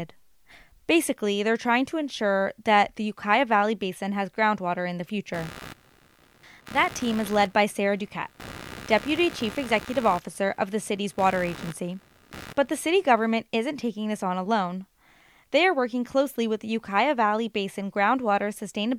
Basically, they're trying to ensure that the Ukiah Valley Basin has groundwater in the future. That team is led by Sarah Duquette, Deputy Chief Executive Officer of the city's water agency. But the city government isn't taking this on alone. They are working closely with the Ukiah Valley Basin Groundwater Sustainability